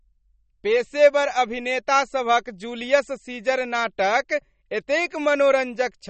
पेशेवर अभिनेता सभक जूलियस सीजर नाटक एतेक मनोरञ्जक